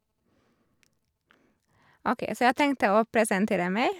OK, så jeg tenkte å presentere meg.